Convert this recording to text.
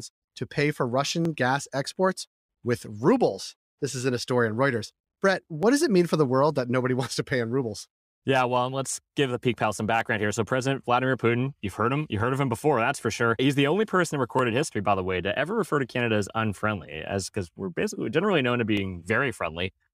to pay for Russian gas exports with rubles. This is in a story in Reuters. Brett, what does it mean for the world that nobody wants to pay in rubles? Yeah, well, let's give the Peak Pal some background here. So, President Vladimir Putin, you've heard him, you heard of him before, that's for sure. He's the only person in recorded history, by the way, to ever refer to Canada as unfriendly, as because we're basically generally known to being very friendly.